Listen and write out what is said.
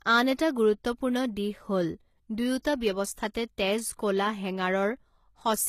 আন এটা গুৰুত্বপূৰ্ণ দিশ হ'ল দুয়োটা ব্যৱস্থাতে তেজ কলা হেঙাৰৰ